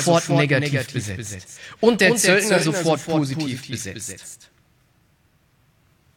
sofort negativ besetzt und der Zöllner sofort positiv besetzt.